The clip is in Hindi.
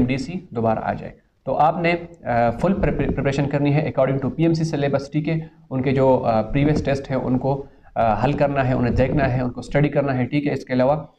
पीएमडीसी दोबारा आ जाए तो आपने फुल प्रिपरेशन करनी है अकॉर्डिंग टू पीएमसी सिलेबस ठीक है उनके जो प्रीवियस टेस्ट हैं उनको हल करना है उन्हें देखना है उनको स्टडी करना है ठीक है इसके अलावा